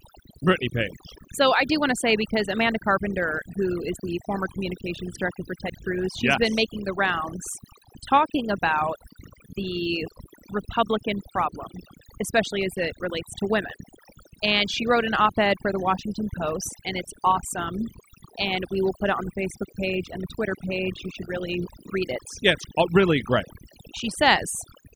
Brittany Page. So I do want to say because Amanda Carpenter, who is the former communications director for Ted Cruz, she's yes. been making the rounds talking about the Republican problem, especially as it relates to women. And she wrote an op ed for the Washington Post, and it's awesome. And we will put it on the Facebook page and the Twitter page. You should really read it. Yeah, it's uh, really great. She says,